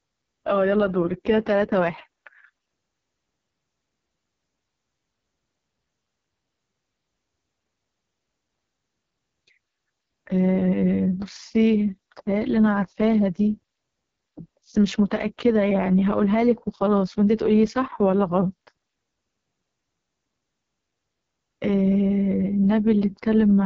اه يلا دورك كده تلاتة واحد آه، بصي اللي انا عارفاها دي بس مش متأكدة يعني هقولها لك وخلاص وانت تقولي لي صح ولا غلط آه، النبي اللي اتكلم مع